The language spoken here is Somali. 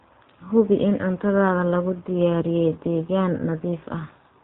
Hubi in cuntada lagu diyaariyay deegaan nadiif ah.